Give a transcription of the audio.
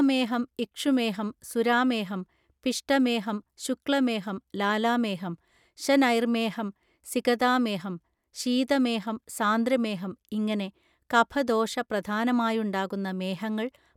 ഉദകമേഹം ഇക്ഷുമേഹം സുരാമേഹം പിഷ്ടമേഹം ശുക്ലമേഹം ലാലാമേഹം ശനൈർമേഹം സികതാമേഹം ശീതമേഹം സാന്ദ്രമേഹം ഇങ്ങനെ കഫദോഷ പ്രധാനമായുണ്ടാകുന്ന മേഹങ്ങൾ